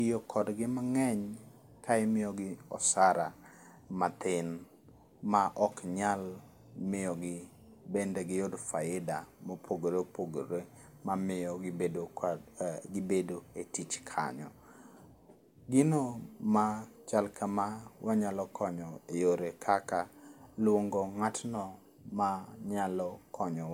tiyo kodgi mang'eny kae imiyogi osara mathin maok nyal miyogi bende giyud faida mopogore opogore mamiyo gibedo ka ah gibedo e tich kanyo. Gino ma chal kama wanyalo konyo eyore kaka luongo ng'atno manyalo konyowa,